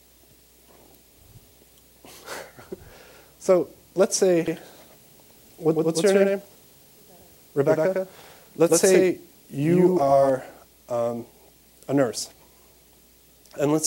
so let's say what, what's your name? Rebecca. Rebecca? Let's say you are um, a nurse, and let's